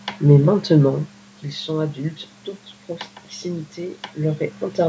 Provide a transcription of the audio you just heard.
Mais maintenant qu'ils sont adultes, toute proximité leur est